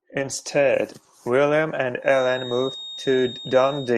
Instead, William and Ellen moved to Dundee